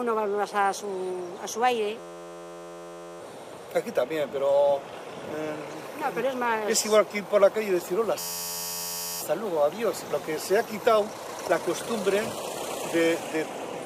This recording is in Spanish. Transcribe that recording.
uno va a su, aire. Aquí también, pero... Eh, es igual que ir por la calle y decir, hola, hasta luego, adiós. Lo que se ha quitado, la costumbre de,